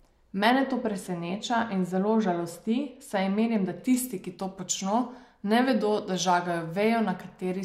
Mene to preseneča in zelo žalosti, saj menim, da tisti, ki to počno, ne vedo, da žagajo vejo, na kateri